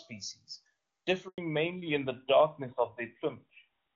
subspecies, differing mainly in the darkness of the plumage.